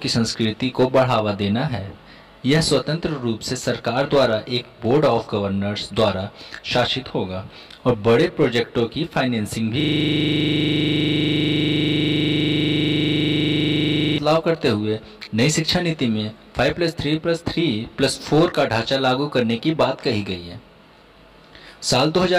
की संस्कृति को बढ़ावा देना है यह स्वतंत्र रूप से सरकार द्वारा एक बोर्ड ऑफ गवर्नर्स द्वारा शासित होगा और बड़े प्रोजेक्टों की फाइनेंसिंग भी बदलाव करते हुए नई शिक्षा नीति में five plus three plus three plus four का ढांचा लागू करने की बात कही गई है साल 2009